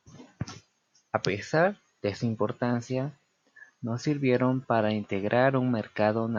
A pesar de su importancia, no sirvieron para integrar un mercado